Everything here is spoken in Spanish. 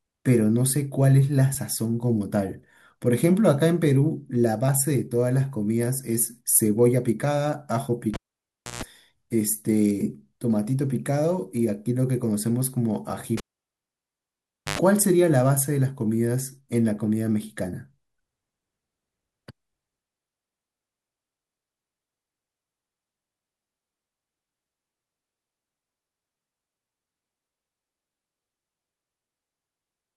pero no sé cuál es la sazón como tal. Por ejemplo, acá en Perú, la base de todas las comidas es cebolla picada, ajo este, tomatito picado y aquí lo que conocemos como ají ¿Cuál sería la base de las comidas en la comida mexicana?